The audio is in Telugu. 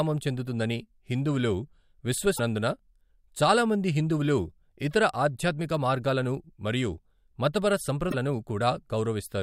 చెందుతుందని హిందువులు విశ్వసిస్తున్నందున, చాలా మంది హిందువులు ఇతర ఆధ్యాత్మిక మార్గాలను మరియు మతపర సంప్రదాయాలను కూడా గౌరవిస్తారు.